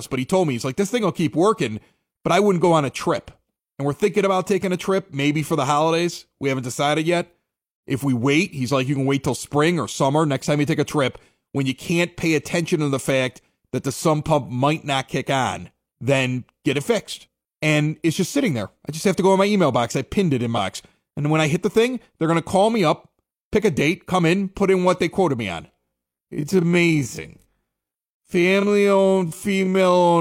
us, but he told me he's like, "This thing will keep working." But I wouldn't go on a trip, and we're thinking about taking a trip maybe for the holidays. We haven't decided yet. If we wait, he's like, you can wait till spring or summer next time you take a trip. When you can't pay attention to the fact that the sump pump might not kick on, then get it fixed. And it's just sitting there. I just have to go in my email box. I pinned it in box. And when I hit the thing, they're going to call me up, pick a date, come in, put in what they quoted me on. It's amazing. Family owned, female owned,